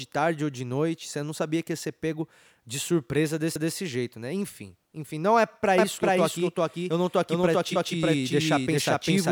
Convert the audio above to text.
tarde ou de noite. Você não sabia que ia ser pego de surpresa desse jeito, né? Enfim, enfim, não é para isso que eu tô aqui. Eu não tô aqui para te deixar pensativo e